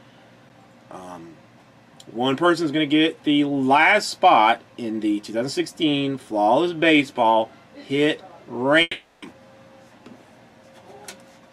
Um, one is going to get the last spot in the 2016 Flawless Baseball Hit Random.